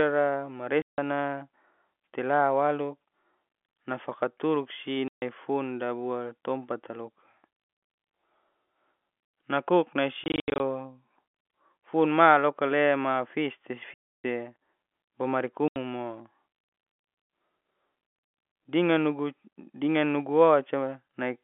sirar, maresana te la waluk nafakaturuk si nai fun dabua tompat loka, nakuk nai sio, fun ma loka le ma fis te fis te bomari kumu mo, dingan nugu oca nai